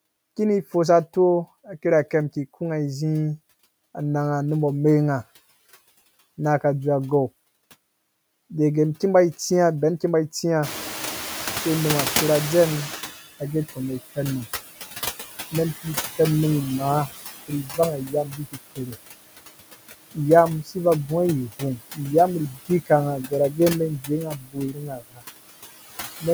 na fusatɔ kirha ke me izi ananga nu bɔ a mei nga nei ga dzewe a gwo daga mum bai tsi benba tsiwa sri anuma tsura dzen age tɔ umen fɛn unum unem iki unum maa ri vanga iyamum diki ki ke rhe. iyamum isi vui guwa hwui, iyamum ri bika nga agɔrha ge men dzewe nga bɔi ri ngagha men